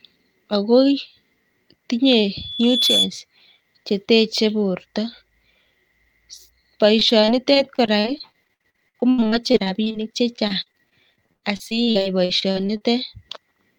ako tinye nutrients cheteche borto. boisiet nitet kora komamache rabinik chechang' asiyai boisio nite